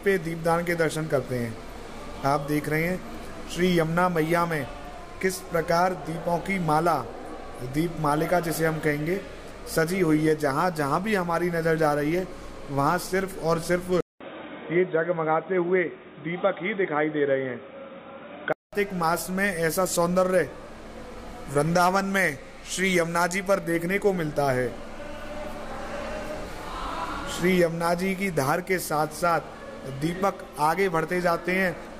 पे दीपदान के दर्शन करते हैं आप देख रहे हैं श्री यमुना मैया में किस प्रकार दीपों की माला दीप मालिका जिसे हम कहेंगे सजी हुई है जहाँ जहाँ भी हमारी नज़र जा रही है वहाँ सिर्फ और सिर्फ ये जगमगाते हुए दीपक ही दिखाई दे रहे हैं कार्तिक मास में ऐसा सौंदर्य वृंदावन में श्री यमुना जी पर देखने को मिलता है श्री यमुना जी की धार के साथ साथ दीपक आगे बढ़ते जाते हैं